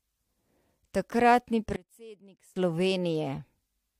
Takratni predsednik Slovenije.